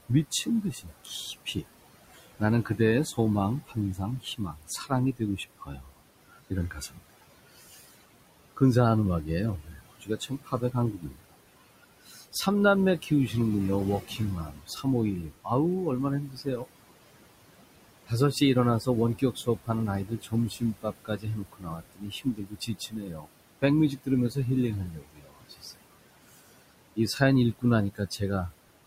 미친 듯이 깊이 나는 그대의 소망, 환상, 희망, 사랑이 되고 싶어요. 이런 가사입니다. 근사한 음악이에요. 예, 호주가 참 팝의 강국입니다. 3남매 키우시는군요. 워킹맘 351님. 아우 얼마나 힘드세요. 5시에 일어나서 원격 수업하는 아이들 점심밥까지 해놓고 나왔더니 힘들고 지치네요. 백뮤직 들으면서 힐링하려고요 하셨어요. 이 사연 읽고 나니까 제가